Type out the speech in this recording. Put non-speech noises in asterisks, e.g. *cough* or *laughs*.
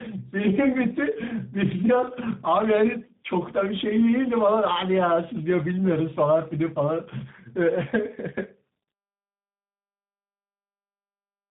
*laughs* Film bitti. Biz ya abi yani çok da bir şey değildi falan. Hadi ya siz diyor bilmiyoruz falan film falan. *laughs*